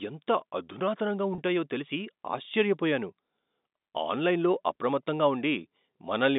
ఎంత అధునాతనంగా ఉంటాయో తెలిసి ఆశ్చర్యపోయాను. ఆన్లైన్లో అప్రమత్తంగా ఉండి, మనల్ని